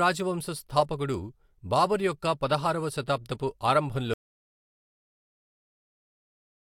రాజవంశ స్థాపకుడు బాబర్ యొక్క పదహారవ శతాబ్దపు ఆరంభంలోని ముఖ్య